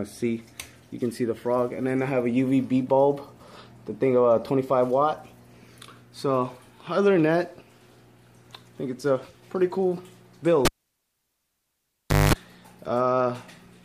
of see. You can see the frog. And then I have a UVB bulb, the thing about uh, 25 watt. So other than that, I think it's a pretty cool build. Uh,